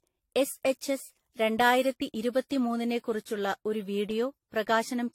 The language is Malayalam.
എസ് എഛ് എസ് രണ്ടായിരത്തിഇരുപത്തിമൂന്നിനെക്കുറിച്ചുള്ള ഒരു വീഡിയോ പ്രകാശനം